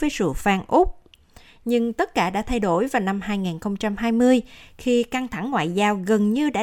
với rượu vang Úc nhưng tất cả đã thay đổi vào năm 2020 khi căng thẳng ngoại giao gần như đã